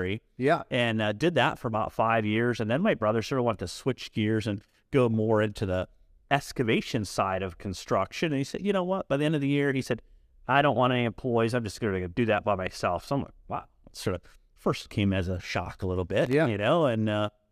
Yeah. And uh, did that for about five years. And then my brother sort of wanted to switch gears and go more into the excavation side of construction. And he said, you know what? By the end of the year, he said, I don't want any employees. I'm just going to do that by myself. So I'm like, wow. Sort of first came as a shock a little bit, yeah. you know, and uh,